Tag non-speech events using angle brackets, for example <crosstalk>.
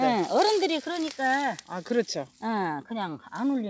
<laughs> 어른들이 그러니까 아 그렇죠. 예, 그냥 안 올리는